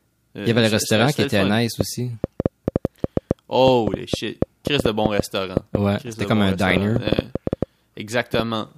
il y avait le restaurant qui était nice aussi. Oh, les shit. Chris de bon restaurant. Ouais, c'était comme un diner. Euh, exactement,